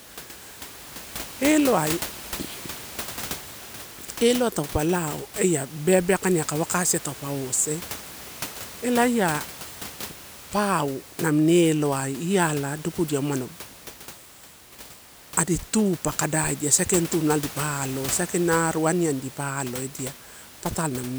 Eloai eloai taupe lao ia beabeakai, aka wakasiai taupe ose, ela eia pau namini eloai, iala dukudia numano adi tu pa kadaidia aikaini tu nalo dipa alo, saikaini arua aniani dipa alo edia patalo namini